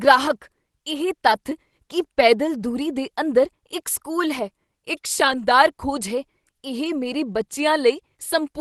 ਗ੍ਰਾਹਕ "ਇਹ ਤੱਥ ਕੀ ਪੈਦਲ ਦੂਰੀ ਦੇ ਅੰਦਰ ਇੱਕ ਸਕੂਲ ਹੈ, ਇੱਕ ਸ਼ਾਨਦਾਰ ਖੋਜ ਹੈ ਇਹ ਮੇਰੇ ਬੱਚਿਆਂ ਲਈ ਸੰਪੂਰਨ